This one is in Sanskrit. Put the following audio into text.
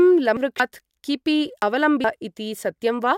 लम्बितवृक्षात् किपि अवलम्बितः इति सत्यं वा?